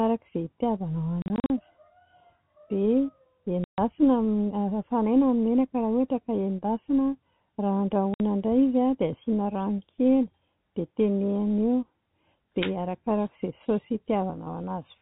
arak'izay hitiavanao an'azy, dia endasina, hafanaina ny menaka raha ohatra ka endasina, raha andrahoina indray izy dia asiana rano kely dia tenehina eo dia arakarak'izay saosy hitiavanao an'azy